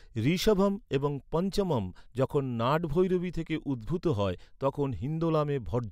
ঋষভম এবং পঞ্চমম যখন নাটভৈরবী থেকে উদ্ভূত হয়, তখন হিন্দোলামে ভর্জ্য